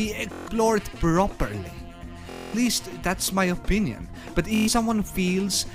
be explored properly. least that's my opinion. But if someone feels